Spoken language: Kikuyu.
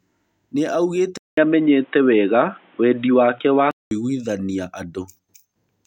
nĩaugĩte nĩamenyete wega Wendi wake wa kũiguithania andũ.